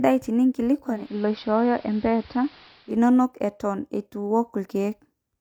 teninkilikuan iloishooyo embeeta linonok eton eitu iwok irkeek.